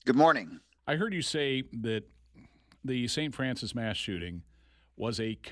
Good morning. I heard you say that the St. Francis mass shooting was a